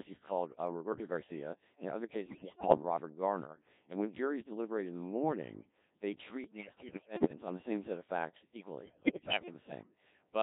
he's called uh, Roberto Garcia. In other cases, he's called Robert Garner. And when juries deliberate in the morning, they treat these two defendants on the same set of facts equally, exactly the same.